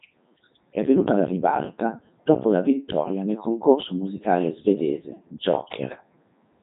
È venuto alla ribalta dopo la vittoria nel concorso musicale svedese "Joker".